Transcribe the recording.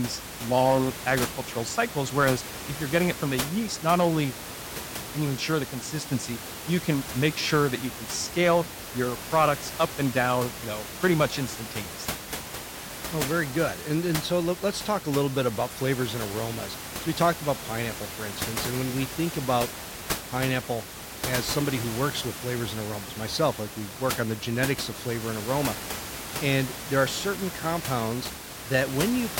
these long agricultural cycles. Whereas if you're getting it from the yeast, not only and you ensure the consistency, you can make sure that you can scale your products up and down, you know, pretty much instantaneously. Oh, very good. And and so let's talk a little bit about flavors and aromas. So we talked about pineapple, for instance, and when we think about pineapple as somebody who works with flavors and aromas myself, like we work on the genetics of flavor and aroma, and there are certain compounds that when you